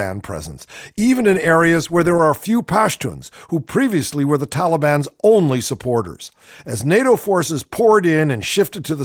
presence, even in areas where there are few Pashtuns, who previously were the Taliban's only supporters. As NATO forces poured in and shifted to the